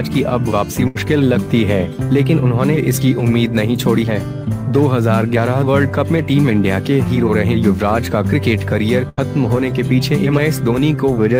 की अब वापसी मुश्किल लगती है लेकिन उन्होंने इसकी उम्मीद नहीं छोड़ी है 2011 वर्ल्ड कप में टीम इंडिया के हीरो रहे युवराज का क्रिकेट करियर खत्म होने के पीछे एम एस धोनी को विजय